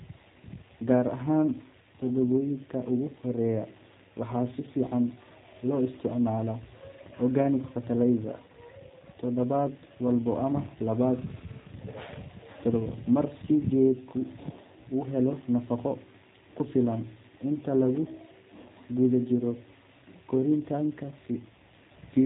gaar ahaan toddobaadyada ugu horreeya. Waxaa fiican in la isticmaalo organic fertilizer toddobaad walba ama laba todobaadba mar si geedku u helo nafaqo ku filan. Inta lagu guda jiro koritaanka, fiiro